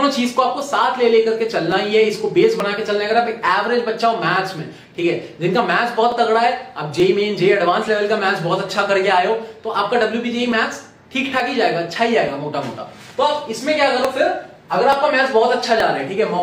चीज को आपको साथ ले लेकर के चलना ही है इसको बेस बना के चलना है अगर आप एक एवरेज बच्चा हो मैथ्स में ठीक है जिनका मैथ्स बहुत तगड़ा है आप जे मेन जे एडवांस लेवल का मैथ्स बहुत अच्छा करके आए हो तो आपका डब्ल्यू मैथ्स e ठीक ठाक ही जाएगा अच्छा ही आएगा मोटा मोटा तो आप इसमें क्या करो फिर अगर आपका मैथ्स बहुत अच्छा जा रहा है ठीक है मॉक